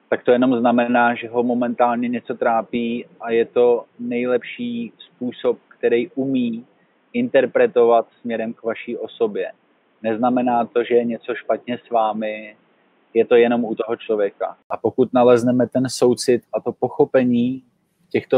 tak to jenom znamená, že ho momentálně něco trápí a je to nejlepší způsob, který umí interpretovat směrem k vaší osobě. Neznamená to, že je něco špatně s vámi, je to jenom u toho člověka. A pokud nalezneme ten soucit a to pochopení v těchto